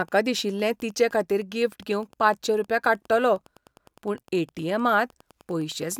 म्हाका दिशिल्लें तिचेखातीर गिफ्ट घेवंक पांचशे रुपया काडटलों, पूण ए टी एमांत पैशेच